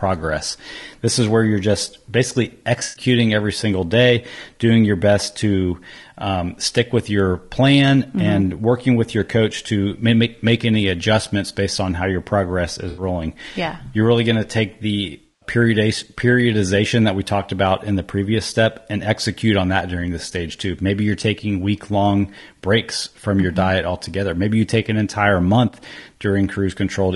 progress. This is where you're just basically executing every single day, doing your best to um, stick with your plan mm-hmm. and working with your coach to make, make any adjustments based on how your progress is rolling. Yeah. You're really going to take the periodization that we talked about in the previous step and execute on that during this stage too. Maybe you're taking week long breaks from your mm-hmm. diet altogether. Maybe you take an entire month during cruise control